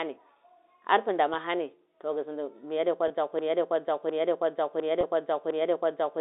hani arpinda ma hani tu ghu zindi mi adiyakwa kwata kwai